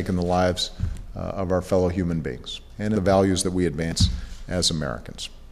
in the lives uh, of our fellow human beings and the values that we advance as Americans.